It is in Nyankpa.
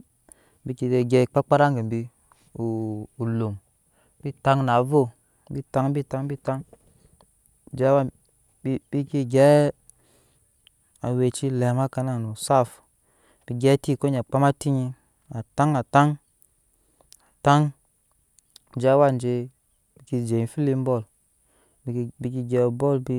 bige gyɛp kpakpara gebi lum. bi taŋ na voo bitaŋ tbitaŋ bike gyɛp awa aweci elɛm kpam ati ni ataŋ ataŋ ataŋ bike je awaje bike efili ball bike bike gyɛp oball bi